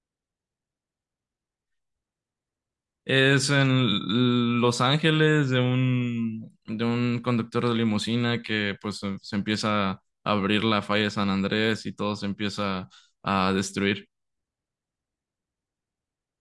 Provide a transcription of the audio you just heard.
Es en Los Ángeles de un, de un conductor de limusina que pues se se empieza a abrir la falla de San Andrés y todo se empieza a destruir.